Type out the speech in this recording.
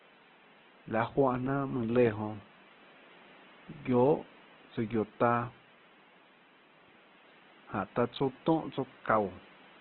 liaê juáhã jnanà mønã léã jonã guiohà tsoã guioå taâ jáhå taã tsouã tóhã tsouã çaúå